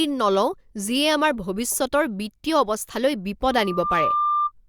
ঋণ নলওঁ যিয়ে আমাৰ ভৱিষ্যতৰ বিত্তীয় অৱস্থালৈ বিপদ আনিব পাৰে!